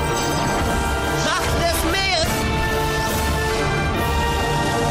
Macht des Meeres!